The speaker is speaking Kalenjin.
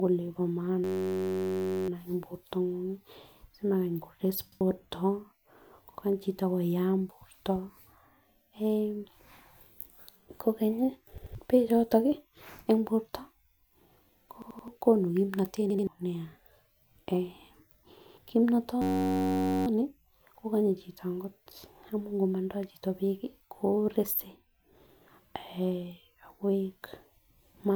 kole bo maana en bortangung simakany kores borto kokany chito koyam borto, eeh kokenyi bechoton en borto ko konu kimnotet neo nia en kimnotet kokonye chito kot amun ngo motindo chito beek ko rese eeh akoik